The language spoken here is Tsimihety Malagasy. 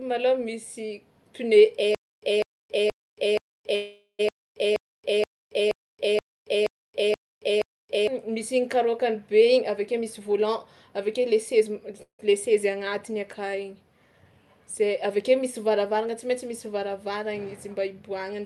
malôha misy pneu efatra, amin-jainy misy iny karaokany be igny avy ake misy volant avy ake le sez- m- le seza agnatiny aka igny, zay, avy ake misy varavaragna tsy maintsy misy varavaragna izy mba iboahagna